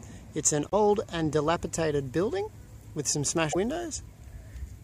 It's an old and dilapidated building with some smashed windows.